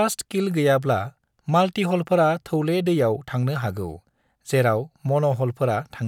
ballast keel गैयाब्ला, माल्टिहलफोरा थौले दैयाव थांनो हागौ जेराव मन'ह'लफोरा